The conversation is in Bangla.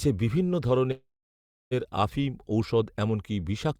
আছে বিভিন্ন ধরনের আফিম ঔষধ এমনকী বিষাক্ত